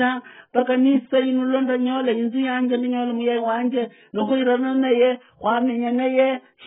mpaka nisainu ninyoola inzu yanje, ninyola myeru wanje nikuirana naye, mwanaenya naye,